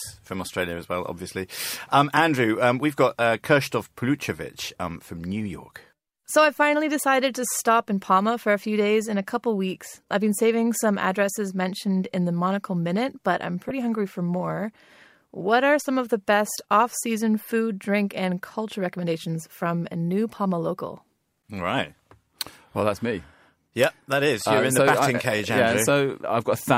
from Australia as well, obviously. Um, Andrew, um, we've got uh, Kirstov Puluchevich um, from New York. So I finally decided to stop in Palma for a few days in a couple weeks. I've been saving some addresses mentioned in the Monocle Minute, but I'm pretty hungry for more. What are some of the best off season food, drink, and culture recommendations from a new Palma local? All right. Well, that's me. Yep, that is. You're uh, in the batting I, cage, Andrew. Yeah, so I've got a